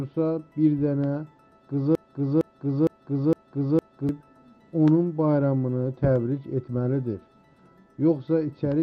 bir dənə qızıl onun bayramını təbrik etməlidir. Yoxsa içəri